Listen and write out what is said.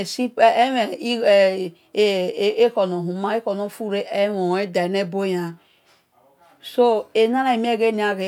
si ekhor nor huma nor fure da iboan so egianamie